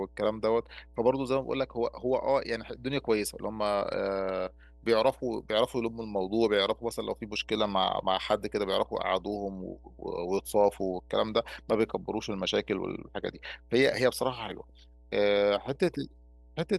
والكلام دوت فبرضه زي ما بقول لك هو هو اه يعني الدنيا كويسه اللي هم آه بيعرفوا بيعرفوا يلموا الموضوع بيعرفوا مثلا لو في مشكله مع مع حد كده بيعرفوا يقعدوهم و- و- ويتصافوا والكلام ده ما بيكبروش المشاكل والحاجه دي فهي هي بصراحه حلوه آه، حته حته